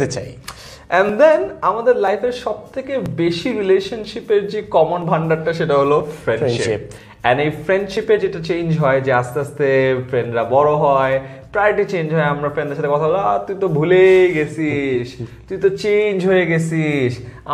চাই and then আমাদের লাইফের সব থেকে বেশি রিলেশনশিপের যে কমন ভান্ডারটা সেটা হলো ফ্রেন্ডশিপ অ্যান্ড এই ফ্রেন্ডশিপে যেটা চেঞ্জ হয় যে আস্তে আস্তে ফ্রেন্ডরা বড় হয় প্রায়োরিটি চেঞ্জ হয় আমরা ফ্রেন্ডের সাথে কথা বলো তুই তো ভুলেই গেছিস তুই তো চেঞ্জ হয়ে গেছিস